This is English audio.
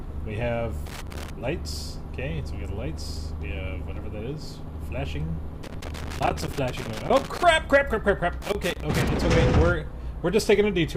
we have lights. Okay, so we have lights. We have whatever that is. Flashing. Lots of flashing Oh crap, crap, crap, crap, crap. Okay, okay, it's okay. We're we're just taking a detour